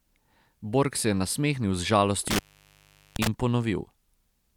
Bork se je nasmehnil z žalostjo in ponovil.